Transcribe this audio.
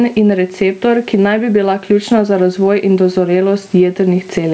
in receptor, ki naj bi bila ključna za razvoj in dozorelost jetrnih